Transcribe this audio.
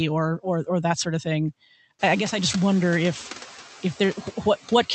or or, or that sort of thing. I guess I just wonder if if there what what